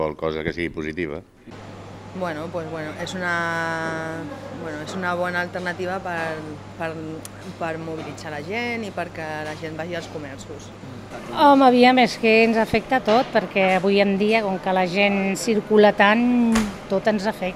cosa que sigui positiva bueno, pues bueno, és una, bueno, és una bona alternativa per, per, per mobilitzar la gent i perquè la gent vagi als comerços. Home, aviam, és que ens afecta tot, perquè avui en dia, com que la gent circula tant, tot ens afecta.